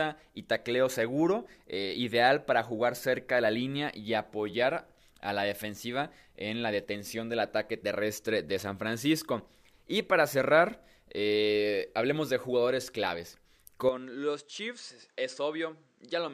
y tacleo seguro, eh, ideal para jugar cerca de la línea y apoyar a la defensiva en la detención del ataque terrestre de San Francisco. Y para cerrar, eh, hablemos de jugadores claves. Con los Chiefs es obvio, ya lo